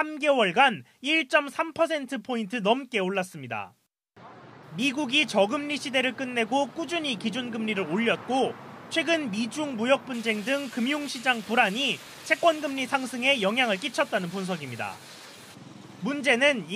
3개월간 1.3%포인트 넘게 올랐습니다. 미국이 저금리 시대를 끝내고 꾸준히 기준금리를 올렸고 최근 미중 무역 분쟁 등 금융시장 불안이 채권금리 상승에 영향을 끼쳤다는 분석입니다. 문제는 이